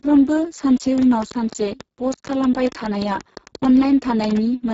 सामफ्रोमबो सानसे उनाव सानसे पस्ट खालामबाय थानाया अनलाइन थानायनि